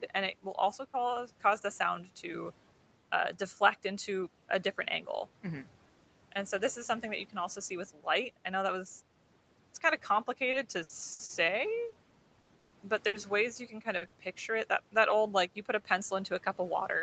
and it will also cause cause the sound to uh, deflect into a different angle. Mm-hmm. And so this is something that you can also see with light. I know that was it's kind of complicated to say, but there's ways you can kind of picture it. That that old like you put a pencil into a cup of water.